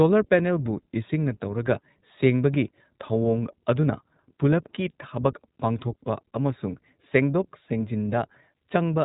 solar ꯄꯦꯅꯦꯜꯕꯨ ꯏꯁꯤꯡꯅ ꯇꯧꯔꯒ ꯁꯦꯡꯕꯒꯤ ꯊꯧꯑꯣꯡ ꯑꯗꯨꯅ ꯄꯨꯂꯞꯀꯤ ꯊꯕꯛ ꯄꯥꯡꯊꯣꯛꯄ ꯑꯃꯁꯨꯡ ꯁꯦꯡꯗꯣꯛ ꯁꯦꯡꯖꯤꯟꯗ ꯆꯪꯕ